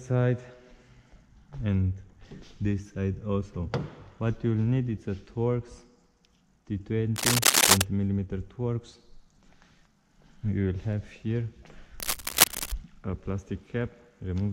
side and this side also. What you'll need is a Torx T20, 20 millimeter Torx, you will have here a plastic cap remove